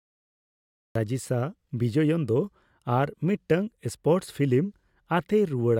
ᱨᱟᱡᱤᱥᱟ ᱵᱤᱡᱚᱭᱚᱱ ᱫᱚ ᱟᱨ ᱢᱤᱫᱴᱟᱝ ᱥᱯᱳᱨᱴᱥ ᱯᱷᱤᱞᱤᱢ ᱟᱛᱮᱭ ᱨᱩᱣᱟᱹᱲ